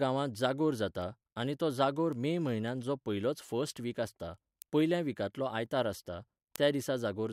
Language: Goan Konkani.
गांवांत जागोर जाता, आनी तो जागोर मे म्हयन्यांत जो पयलोच फर्स्ट वीक आसता, पयल्या विकांतलो आयतार आसता, त्या दिसा जागोर